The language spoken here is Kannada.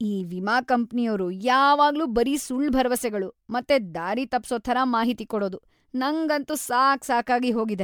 ಈ ವಿಮಾ ಕಂಪ್ನಿಯೋರು ಯಾವಾಗ್ಲೂ ‌ಬರೀ ಸುಳ್ಳ್ ಭರವಸೆಗಳು ಮತ್ತೆ ದಾರಿತಪ್ಸೋ ಥರ ಮಾಹಿತಿ‌ ಕೊಡೋದು.. ನಂಗಂತೂ ಸಾಕ್ ಸಾಕಾಗಿ ಹೋಗಿದೆ.